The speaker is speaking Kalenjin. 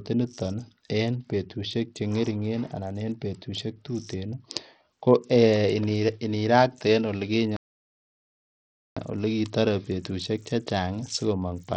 en betusiek che ngeringeen ii anan tuteen ko eeh inirakte en olikinyei olikitare betusiek chechaang sikomaang